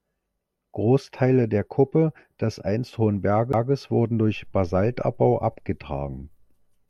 Großteile der Kuppe des einst hohen Berges wurden durch Basaltabbau abgetragen.